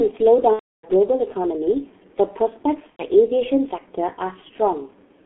slowdown global economy the prospects for the aviation sector are strong